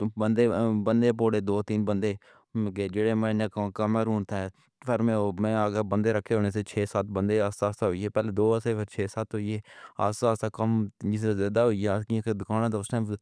بندے بندے دو تین بندے نے میرے کم ہرنے تھے۔ فر میں آگے بندے رکھے ہونے دے کارن چھ سات بندے ہو گئے۔ آہستہ آہستہ پہلے دو توں چھ سات تھے، کم توں زیادہ ہوئی اے۔ دکانوں دے دو